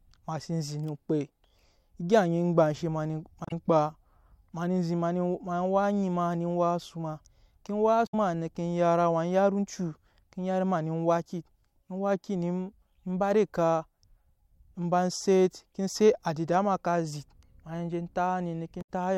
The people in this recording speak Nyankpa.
ma sen zit egya enyi gba enshɛ ma neen kpa ma nen zit ma neen wak anyi ma ne wak asu ma ke wak ma neke yat awa en yat oncu yat emaa ne waki ewaki ne eba ed'eka mba set ke set adida ma ka zit je tap ni ne tap aya